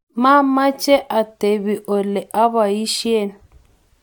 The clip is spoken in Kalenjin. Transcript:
mameche atebe ole aboisien